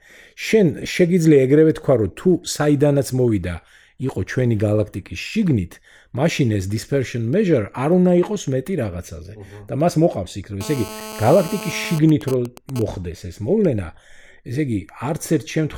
შენ შეგიძლია ეგრევე თქვა, რომ თუ საიდანაც მოვიდა, აა იყო ჩვენი galaktikis შიგნით, მაშინ ეს dispersion measure არ უნდა იყოს მეტი რაღაცაზე. Mhm. და მას მოყავს იქ რომ ესე იგი galaktikis შიგნით რო მოხდეს ეს მოვლენა, ესე იგი არც ერთ